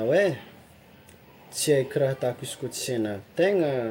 e! Tsy aiko raha ataoko izy koa tsisy anao, tegna